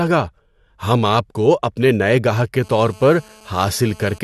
لگا! ہم آپ کو اپنے نئے گاہک کے طور پر حاصل کر